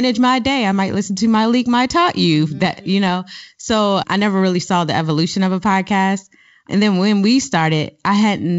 my day, I might listen to my leak, my taught you mm-hmm. that, you know, so I never really saw the evolution of a podcast. And then when we started, I hadn't